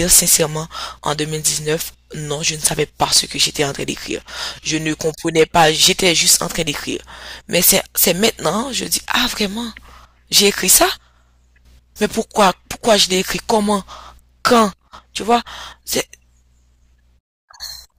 sincèrement, en 2019, non, je ne savais pas ce que j'étais en train d'écrire. Je ne comprenais pas, j'étais juste en train d'écrire. Mais c'est, c'est maintenant, je dis, ah vraiment, j'ai écrit ça? Mais pourquoi, pourquoi je l'ai écrit? Comment? Quand? Tu vois? C'est,